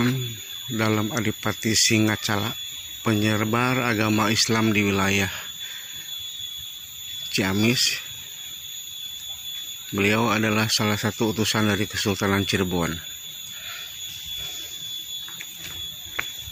dalam Adipati Singacala, penyebar agama Islam di wilayah Ciamis. Beliau adalah salah satu utusan dari Kesultanan Cirebon.